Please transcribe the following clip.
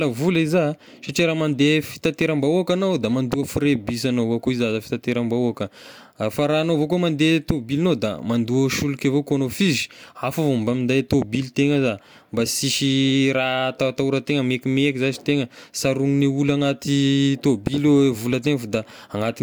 vola izà satria raha mandeha fitanteram-bahoaka agnao da mandoa frais bus agnao avao ko iza zay fitanteram-bahoaka, a fa raha agnao avao ko mandeha tôbilognao da mandoa solika avao koa agnao f'izy hafa avao mba minday tôblitegna za, mba sisy raha atahotahotan-tegna maikimaiky zashy e tegna, sy haromin'ny olo anaty tôbilo e vola tegna fa da agnaty